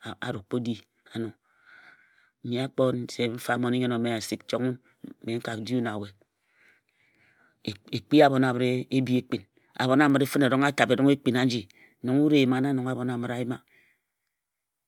a ro kpo di ano. Nne a kpo ye nne se chong wun me mmon-i-nnyen ome asik mme n ka du na we. E kpia abhon amine ebi ekpin. Abhon amire erong a tabhe ebi ekpin aji. Nong wut e yima na nong abhon amire a yima.